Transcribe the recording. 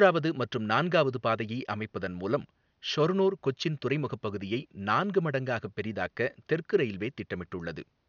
மூன்றாவது மற்றும் நான்காவது பாதையை அமைப்பதன் மூலம் ஷொர்ணூர் கொச்சின் துறைமுகப் பகுதியை நான்கு மடங்காகப் பெரிதாக்க தெற்கு ரயில்வே திட்டமிட்டுள்ளது.